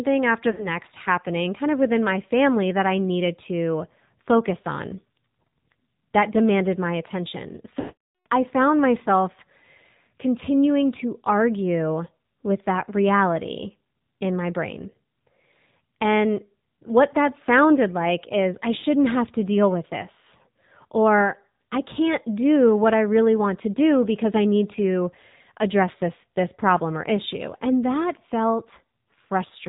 thing after next happening, kind of within my family, that I needed to focus on that demanded my attention. So I found myself continuing to argue with that reality in my brain. And what that sounded like is I shouldn't have to deal with this, or I can't do what I really want to do because I need to address this this problem or issue. And that felt frustrating.